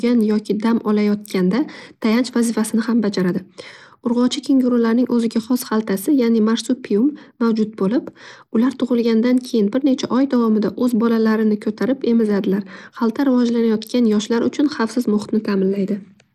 turgan yoki dam olayotganda tayanch vazifasini ham bajaradi. Urg'ochi kengurularning o'ziga xos haltasi ya'ni marsipium mavjud bo'lib ular tug'ilgandan keyin bir necha oy davomida o'z bolalarini ko'tarib emizadilar. Xalta rivojlanayotgan yoshlar uchun xavfsiz muhitni taminlaydi.